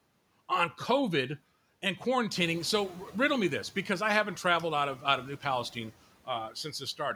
on COVID and quarantining? So riddle me this, because I haven't traveled out of out of New Palestine uh, since this started.